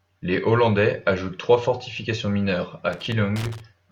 Les Hollandais ajoutent trois fortifications mineures à Keelung,